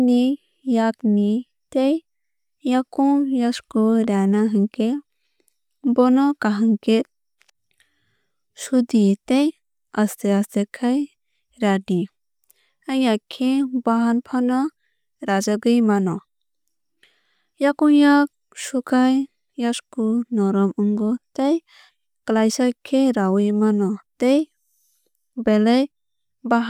Chini yakni tei yakung yasku rana hinkhe bono kaham khe sudi tei aste aste khai radi ongya khe bahan fano rajagwui mano. Yakung yak sukhai yasku norom ongo tei klaisa khe raoui mano tei belai